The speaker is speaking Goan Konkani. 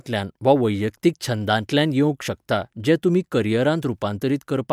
वा वैयक्तीक छंदांतल्यान येवंक शकता जें तुमी करिअरांत रुपांतरीत करपाक